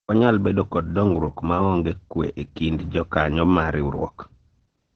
ok wanyal bedo kod dongruok maonge kwe e kind jokanyo mar riwruok